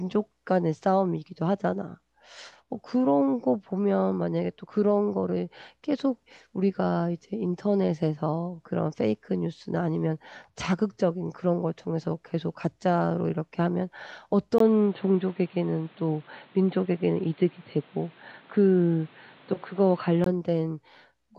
민족 간의 싸움이기도 하잖아. 어, 그런 거 보면 만약에 또 그런 거를 계속 우리가 이제 인터넷에서 그런 페이크 뉴스나 아니면 자극적인 그런 걸 통해서 계속 가짜로 이렇게 하면 어떤 종족에게는 또 민족에게는 이득이 되고 그 또 그거 관련된